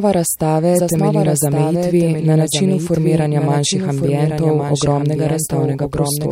Zasnova razstave temelji na zamejitvi, na načinu formiranja manjših ambientov, ogromnega